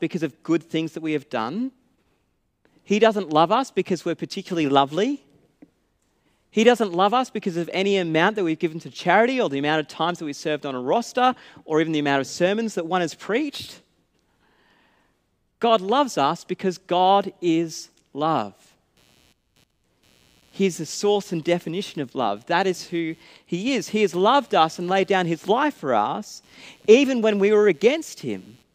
because of good things that we have done. He doesn't love us because we're particularly lovely. He doesn't love us because of any amount that we've given to charity or the amount of times that we served on a roster or even the amount of sermons that one has preached. God loves us because God is love. He's the source and definition of love. That is who He is. He has loved us and laid down His life for us, even when we were against Him,